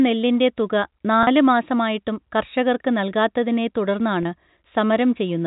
നെല്ലിന്റെ തുക നാല് മാസമായിട്ടും കർഷകർക്ക് നൽകാത്തതിനെ തുടർന്നാണ് സമരം ചെയ്യുന്നത്